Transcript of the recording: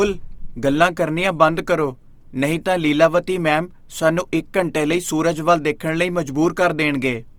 ਗੱਲਾਂ ਕਰਨੀਆਂ ਬੰਦ ਕਰੋ, ਨਹੀਂ ਤਾਂ ਲੀਲਾਵਤੀ ਮੈਮ ਸਾਨੂੰ ਇੱਕ ਘੰਟੇ ਲਈ ਸੂਰਜ ਵੱਲ ਦੇਖਣ ਲਈ ਮਜਬੂਰ ਕਰ ਦੇਣਗੇ।